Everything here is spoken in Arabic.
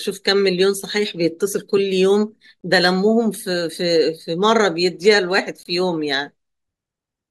كم مليون صحيح بيتصل كل يوم ده لمهم في في في مرة بيديها الواحد في يوم يعني